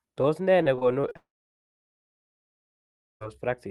Tos nee negonu dermatosparaxis